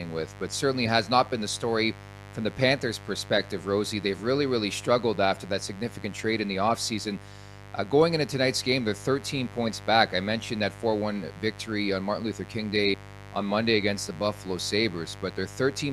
with, but certainly has not been the story from the Panthers' perspective, Rosie. They've really, really struggled after that significant trade in the offseason. Uh, going into tonight's game, they're 13 points back. I mentioned that 4 1 victory on Martin Luther King Day on Monday against the Buffalo Sabres, but they're 13